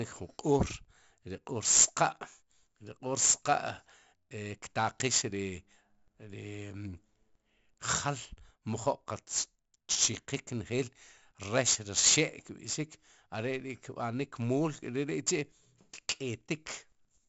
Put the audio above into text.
jun q'oor ri q'oor sqa' ri q'oor sqa' ktaqix ri ri jaal mjo'q qatz tchiqik njeej rex ri rxe'kb'ixik, are'ri'kb'anik, kmool re re'chi' kk'etik,